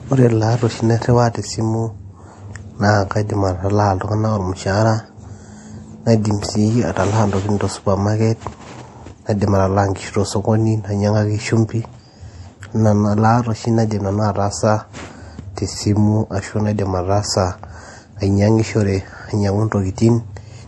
ore ilaat oshi nairriwaa tesimu naa kaidim atalaa iltung'anak ormushaara naidim si atalaa intokitin to'supermarket nadim atalaa inkishu tosokoni nainyang'aki shumbi nana laat oshi naidim nanu ataasa tesimu ashu naidim ataasa ainyiang'ishore ainyiang'u ntokitin